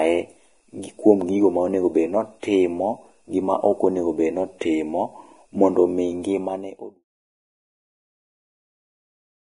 gi kuom gigo ma onego bed ni otimo gi ma ok onego obed ni otimo, mondo mi ngima ne odwog ma kare, bende nyaka